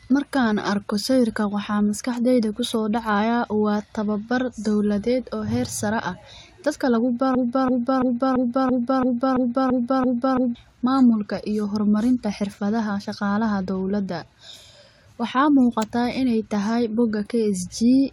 Markaan arko sawirka waxaa maskaxdeyda ku soo dhacaya u ah tababar dawladeed oo heer sare ah, dadka lagu barayo maamulka iyo hormarinta xirfadaha shaqaalaha dowladda. Waxaa muuqata inay tahay book KSG